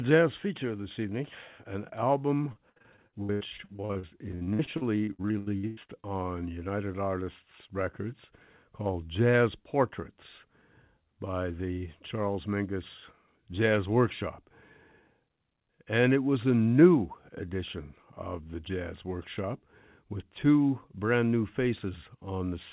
jazz feature this evening, an album which was initially released on United Artists Records called Jazz Portraits by the Charles Mingus Jazz Workshop. And it was a new edition of the Jazz Workshop with two brand new faces on the